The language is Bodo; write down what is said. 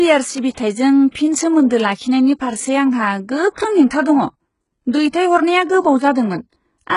कुरियार सिबिथाइजों फिन सोमोन्दो लाखिनायनि फारसे आंहा गोख्रों हेंथा दङ। दैथायहरनाया गोबाव जादोंमोन,